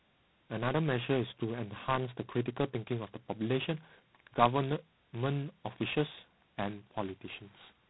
another measure is to enhance the critical thinking of the population government officials and politicians